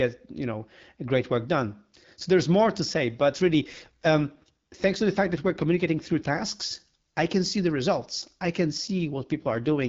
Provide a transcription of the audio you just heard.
get you know great work done. So there's more to say, but really, um, thanks to the fact that we're communicating through tasks, I can see the results. I can see what people are doing.